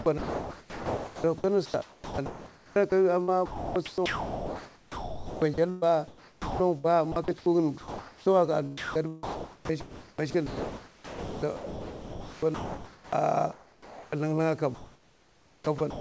raka nasa kɗ vana kura ka raka nasa, vandzal ba man tsuko ginè, sau a ka gayna chukona lung lung kam